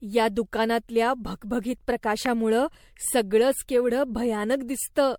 या दुकानातल्या भगभगीत प्रकाशामुळं सगळंच केवढं भयानक दिसतं.